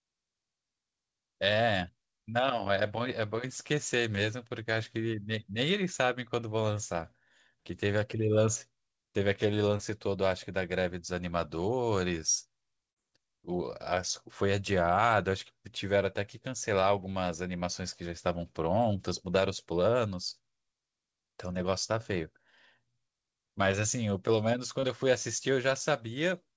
É, não, é bom, é bom esquecer mesmo, porque eu acho que nem, nem eles sabem quando vão lançar. Que teve aquele lance, teve aquele lance todo, acho que da greve dos animadores, o, as- foi adiado, acho que tiveram até que cancelar algumas animações que já estavam prontas, mudaram os planos, então o negócio tá feio. Mas assim, eu, pelo menos quando eu fui assistir, eu já sabia